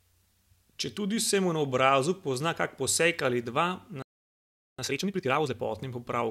Četudi se mu na obrazu pozna kak poseg ali dva, na srečo ni pretiraval z lepotnimi popravki.